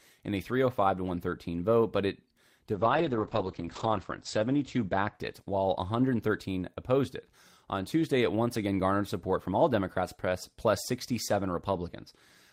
in a 305 to 113 vote, but it divided the Republican conference. 72 backed it, while 113 opposed it. On Tuesday, it once again garnered support from all Democrats, plus 67 Republicans.